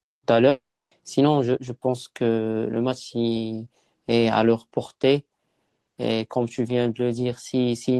à l'heure. Sinon, je, je pense que le match il est à leur portée. Et comme tu viens de le dire, si, s'ils